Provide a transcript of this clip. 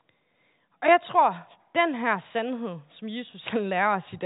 Og jeg tror, den her sandhed, som Jesus han lærer os i